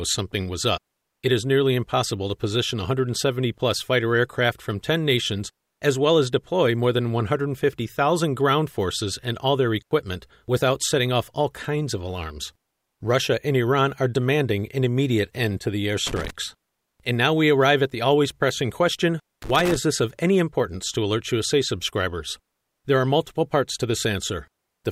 something was up. It is nearly impossible to position 170 plus fighter aircraft from 10 nations as well as deploy more than 150,000 ground forces and all their equipment without setting off all kinds of alarms. Russia and Iran are demanding an immediate end to the airstrikes. And now we arrive at the always pressing question why is this of any importance to Alert USA subscribers? There are multiple parts to this answer. The